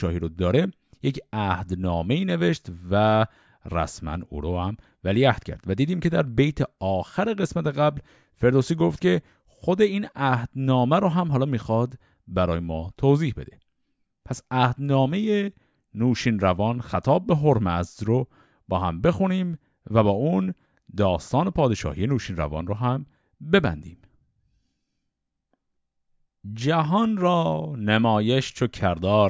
رو داره یک عهدنامه ای نوشت و رسما او رو هم ولی عهد کرد و دیدیم که در بیت آخر قسمت قبل فردوسی گفت که خود این عهدنامه رو هم حالا میخواد برای ما توضیح بده پس عهدنامه نوشین روان خطاب به هرمزد رو با هم بخونیم و با اون داستان پادشاهی نوشین روان رو هم ببندیم جهان را نمایش چو کردار